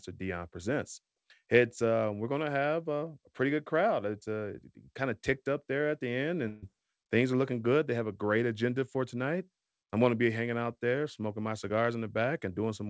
Dion Presents. It's uh, we're gonna have a, pretty good crowd. It's uh, kind of ticked up there at the end, and things are looking good. They have a great agenda for tonight. I'm gonna be hanging out there, smoking my cigars in the back, and doing some